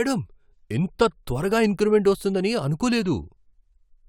Madam! ఇంత త్వరగా increment వస్తుందని అనుకోలేదు!